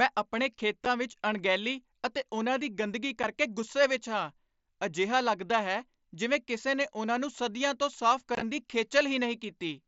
ਆਪਣੇ ਖੇਤਾਂ ਵਿੱਚ ਅਣਗਹਿਲੀ ਅਤੇ ਉਨ੍ਹਾਂ ਦੀ ਗੰਦਗੀ ਕਰਕੇ ਗੁੱਸੇ ਵਿੱਚ ਹਾਂ। ਅਜਿਹਾ ਲੱਗਦਾ ਹੈ ਜਿਵੇਂ ਕਿਸੇ ਨੇ ਉਨ੍ਹਾਂ ਨੂੰ ਸਦੀਆਂ ਤੋਂ ਸਾਫ਼ ਕਰਨ ਦੀ ਖੇਚਲ ਹੀ ਨਹੀਂ ਕੀਤੀ।